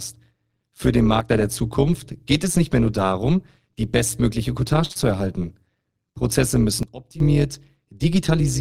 Für den Makler der Zukunft geht es nicht mehr nur darum, die bestmögliche Cottage zu erhalten. Prozesse müssen optimiert, digitalisiert